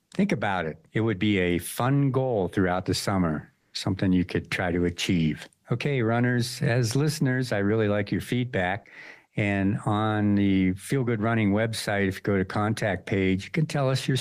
Think about it. It would be a fun goal throughout the summer, something you could try to achieve. Okay, runners, as listeners, I really like your feedback. And on the Feel Good Running website, if you go to contact page, you can tell us your